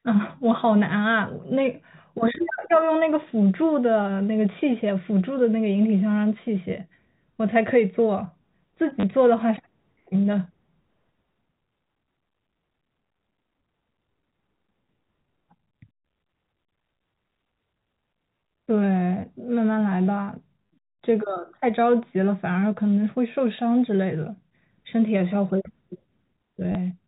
啊，我好难啊！那我是要要用那个辅助的那个器械，辅助的那个引体向上器械，我才可以做。自己做的话是不行的。对，慢慢来吧，这个太着急了，反而可能会受伤之类的，身体也需要恢复。对，